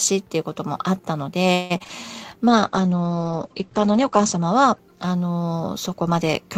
しっていうこともあったのでまああの一般のねお母様はあのそこまで教